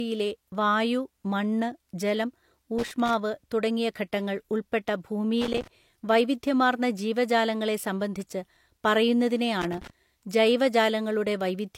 വായു മണ്ണ് ജലം ഊഷ്മാവ് തുടങ്ങിയ ഘ ട്ടങ്ങൾ ഉൾപ്പെട്ട ഭൂമിയിലെ വൈവിധ്യമാർന്ന ജീവജാലങ്ങളെ സംബന്ധിച്ച് പറയുന്നതി നെയാണ് ജൈവജാലങ്ങളുടെ വൈവിധ്യം